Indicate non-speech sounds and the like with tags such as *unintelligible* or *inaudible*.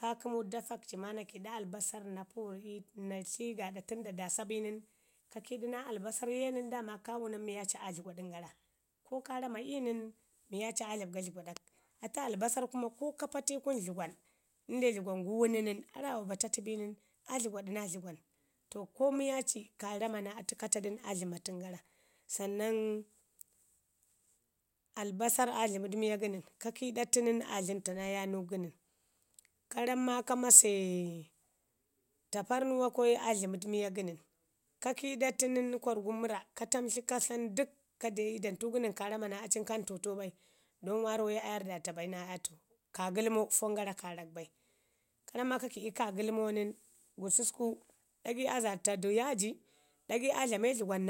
Ka kəmu dafak ci ma na kiiɗi albasau na purri *unintelligible* gaaɗa tən da nda sa bi nən, ka kiidu naa albasara ye nən dama ka wunan miyo ci aa dləgwaɗən gara, ko kaa rama ii nən miyo ci aa dlaɓa ga dləgwaɗak. Atu albasarr kuma ko ka pa tu ii kunu dlugwan, inde dlugwan gu wuni nən, arawa bata tu bi nən aa dləgwaɗu naa dləgwan. To ko miyo ci ka rama naa atu a ka ta dən aadləmatən gara. sannan albasari aa dləməɗ miyo gənən. ka kiiɗa tu nən aa dləməɗ naa yaanu gənən. ka ramu ma ka mase taparr nuwa *unintelligible* aa dləməɗ miya gənən. ka kiiɗa tu nən karrgun murra, ka tamtlu ka san dək ka deu damtu gənən ka rama naa aci nən ka ntuutau bai don waarrau ye aa yarrdata bai naa atu, kaagəlmo fon garra bai, ka ramu ma ka ki'i kaagəlmo nən gususku ɗagai aa zaata du yaaji ɗagai aa dlame dlugwan